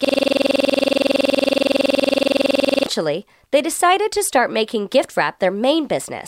Eventually, they decided to start making gift wrap their main business,